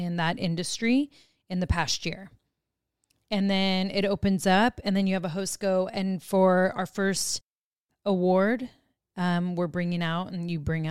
in that industry in the past year. And then it opens up, and then you have a host go. And for our first award, um, we're bringing out, and you bring